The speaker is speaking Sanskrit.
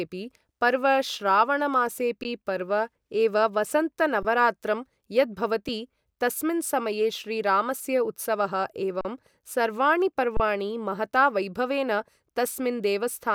पर्व श्रावण मासेपि पर्व एव वसन्तनवरात्रं यद्भवति तस्मिन् समये श्रीरामस्य उत्सवः एवं सर्वाणि पर्वाणि महता वैभवेन तस्मिन् देवस्थाने